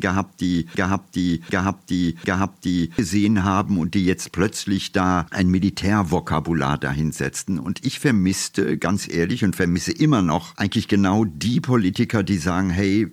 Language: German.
gesehen haben und die jetzt plötzlich da ein Militärvokabular dahinsetzten. Und ich vermisste, ganz ehrlich, und vermisse immer noch eigentlich genau die Politiker, die sagen, hey,